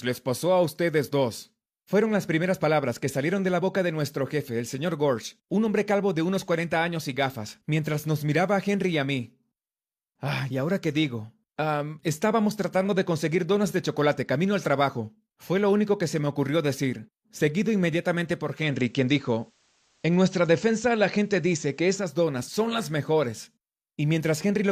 les pasó a ustedes dos? Fueron las primeras palabras que salieron de la boca de nuestro jefe, el señor Gorge, un hombre calvo de unos 40 años y gafas, mientras nos miraba a Henry y a mí. Ah, ¿y ahora qué digo? Ah, estábamos tratando de conseguir donas de chocolate camino al trabajo. Fue lo único que se me ocurrió decir, seguido inmediatamente por Henry, quien dijo, en nuestra defensa la gente dice que esas donas son las mejores. Y mientras Henry lo